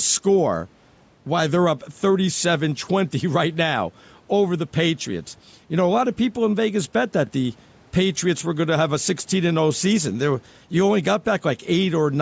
score, why they're up 37 20 right now over the Patriots. You know, a lot of people in Vegas bet that the Patriots were going to have a 16 and 0 season. There, you only got back like eight or